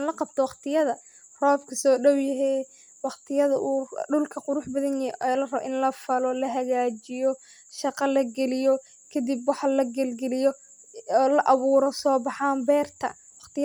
laqabto waqtiyadha robka sodaw yehe, waqtiyadha uu dulka qurux badhan yahaay ayaa larawa in lafalo oo lahagajiyo. shaqa lagiliyo, kadib wax lagilgaliyo kadib soo baxan berta